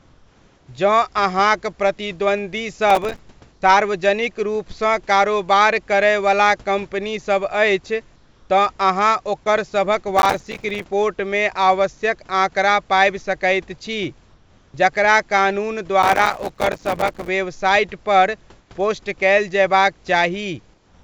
जँ अहाँक प्रतिद्वन्द्वीसब सार्वजनिक रूपसँ कारोबार करयवला कम्पनीसब अछि, तँ अहाँ ओकरसभक वार्षिक रिपोर्टमे आवश्यक आँकड़ा पाबि सकैत छी, जकरा कानून द्वारा ओकरसभक वेबसाइटपर पोस्ट कयल जयबाक चाही।